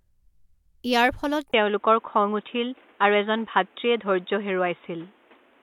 ইয়াৰ ফলত তেওঁলোকৰ খং উঠিল আৰু এজন ভাতৃয়ে ধৈৰ্য্য হেৰুৱাইছিল।